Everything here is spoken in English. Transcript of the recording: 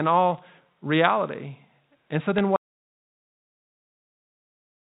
in all reality. And so then what